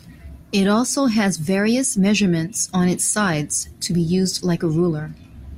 It also has various measurements on its sides to be used like a ruler.